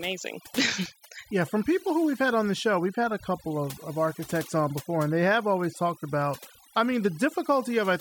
amazing. yeah, from people who we've had on the show, we've had a couple of, of architects on before, and they have always talked about, I mean, the difficulty of, I